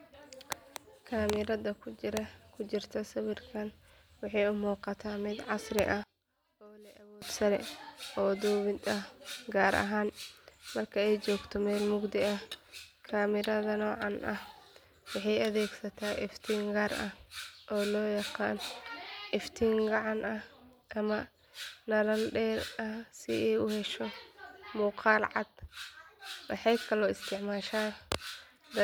Kaamirada ku jirta sawirkaan waxay u muuqataa mid casri ah oo leh awood sare oo duubid ah gaar ahaan marka ay joogto meel mugdi ah kaamirada noocan ah waxay adeegsataa iftiin gaar ah oo loo yaqaan iftiin gacan ah ama nalal dheeri ah si ay u hesho muuqaal cad waxay kaloo isticmaashaa